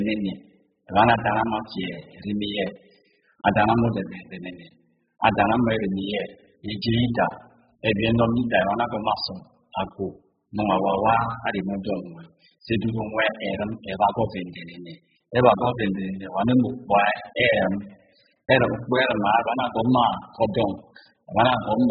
ẹnẹnẹp, ebani adana mọ afia ẹ ẹrimi yẹ adana mọ dẹnẹnẹ-dẹnẹnẹ, adana mọ ẹrimi yẹ ma eje yida ẹbi ẹnọm yida ẹbani yẹ agọn agwa nungọ awa-awa areme ọdọm nwẹ sẹ ẹdudu nwe ẹrɨm ẹba ga ọvẹn denene ẹba ga ọvẹn dẹnẹnẹ wa nẹ ma ukpuga ẹ erɨm, ẹtɨm, ukpuga ẹrɨm ẹbani agọm mọ akọ dọng, ebani agọm